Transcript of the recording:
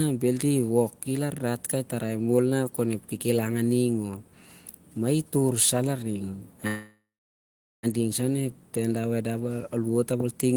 mahi tur sa larning sur